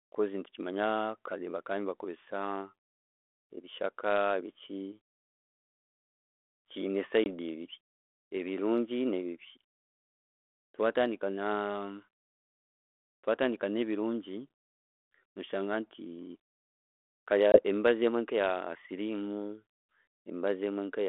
because nitukimanya kare bakaba bakozesa ebishaka, biki, kiine side ibiri, ebirungi nebibi, twatandika na nebirungi, nitukimanya ngu kare emibazi emwe nk'eya siriimu, emibazi emwe